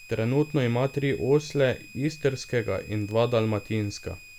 Trenutno ima tri osle, istrskega in dva dalmatinska.